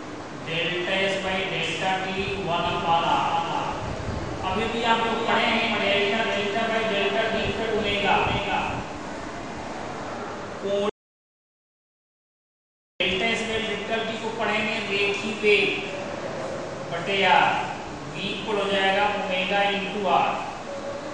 delta S by delta T one upon are अभी भी आप लोग पढ़े हैं delta theta by delta T को ओमेगा कोणीय डेल्टा स्क्वायर डेल्टा टी को पढ़ेंगे वेग वेग बटे आर वी इक्वल हो जाएगा ओमेगा इनटू आर